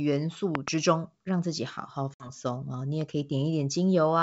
元素之中，让自己好好放松啊！你也可以点一点精油